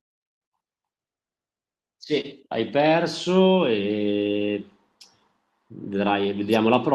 Sì, hai perso e vedrai, vediamo la